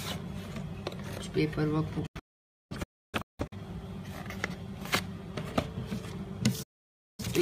paper work को कर तो